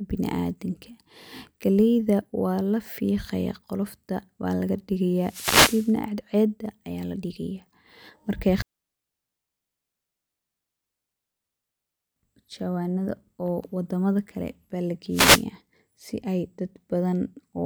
biniadanka, galeyda walafiqaya kadibna cadceeda aya ladigaya markey qalasho aya jawanada luguguraya oo wadama kale aya lageynaya sii ey dadka